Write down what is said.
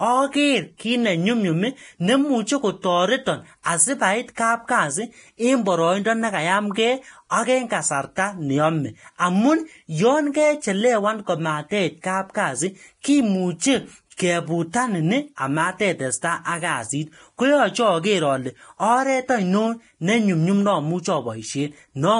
aker kiy ne nyumnyum nemuchi kotoreton, asipait kapkasi en boroindo nekayamkey, ak en kasarta neyome. Amun yon kechelewan komateit kapkasi, kimuchi keputanin, amatitestai ak kasit. Koyache ager ale oret ainon ne nyumnyum ne amuchi aboisie. Ne